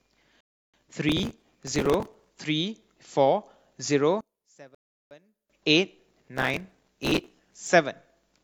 three zero three four seven eight nine eight seven